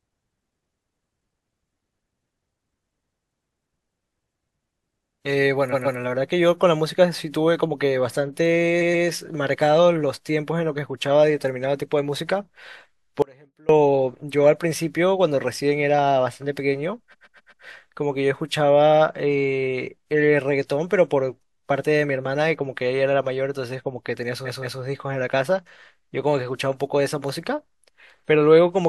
Eh, bueno, la verdad que yo con la música sí tuve como que bastantes marcados los tiempos en los que escuchaba determinado tipo de música. Por ejemplo, yo al principio, cuando recién era bastante pequeño, como que yo escuchaba eh, el reggaetón, pero por parte de mi hermana, que como que ella era la mayor, entonces como que tenía sus discos en la casa. Yo como que escuchaba un poco de esa música. pero luego como